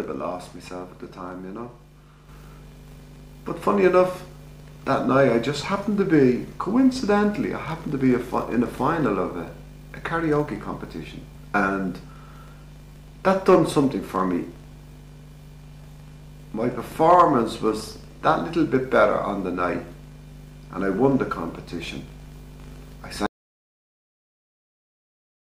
of a loss myself at the time, you know. But funny enough, that night I just happened to be, coincidentally, I happened to be a in a final of a, a karaoke competition and that done something for me. My performance was that little bit better on the night and I won the competition. I sang